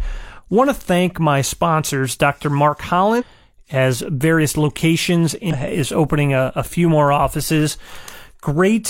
Want to thank my sponsors, Dr. Mark Holland has various locations in is opening a, a few more offices. Great